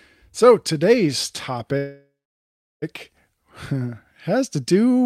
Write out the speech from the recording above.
so today's topic has to do